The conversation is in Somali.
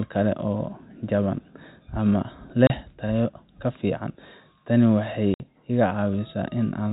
kale oo jaban ama leh tayo ka fiican. Tani waxay iga caawisaa in aan